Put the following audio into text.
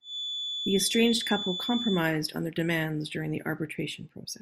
The estranged couple compromised on their demands during the arbitration process.